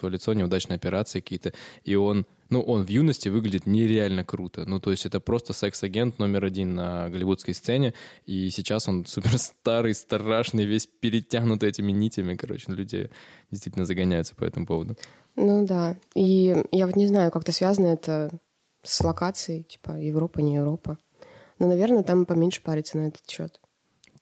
свое лицо, неудачные операции какие-то, и он ну, он в юности выглядит нереально круто. Ну, то есть это просто секс-агент номер один на голливудской сцене. И сейчас он супер старый, страшный, весь перетянутый этими нитями. Короче, люди действительно загоняются по этому поводу. Ну да. И я вот не знаю, как-то связано это с локацией, типа Европа, не Европа. Но, наверное, там поменьше париться на этот счет.